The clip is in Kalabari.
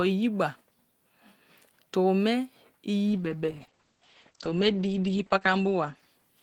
iyi ba, tuo me iyi be̱be̱ tuo me digi digi pakam bo ba,